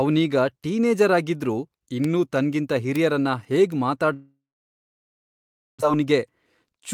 ಅವ್ನೀಗ teenager ಆಗಿದ್ರೂ ಇನ್ನೂ ತನ್ಗಿಂತ ಹಿರಿಯರನ್ನ ಹೇಗ್ ಮಾತಾಡ್ಸ್ಬೇಕು ಅವ್ನಿಗೆ.